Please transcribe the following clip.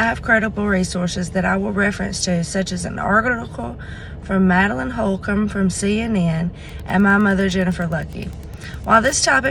have credible resources that I will reference to, such as an article from Madeline Holcombe from CNN and my mother, Jennifer Lucky. While this topic